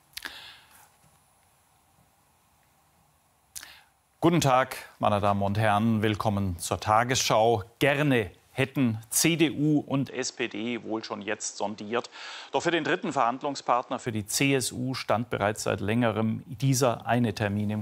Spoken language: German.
Guten Tag, meine Damen und Herren, willkommen zur Tagesschau. Gerne hätten CDU und SPD wohl schon jetzt sondiert. Doch für den dritten Verhandlungspartner, für die CSU, stand bereits seit längerem dieser eine Termin im